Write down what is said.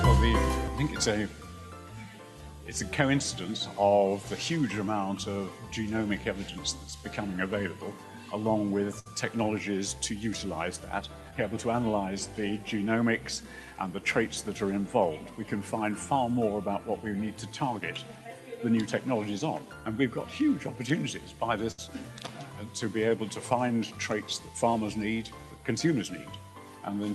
think it's a it's a coincidence of the huge amount of genomic evidence that's becoming available, along with technologies to utilize that, be able to analyze the genomics and the traits that are involved. We can find far more about what we need to target the new technologies on. And we've got huge opportunities by this uh, to be able to find traits that farmers need, that consumers need, and then